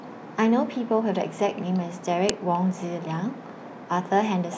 I know People Who Have The exact name as Derek Wong Zi Liang Arthur Henderson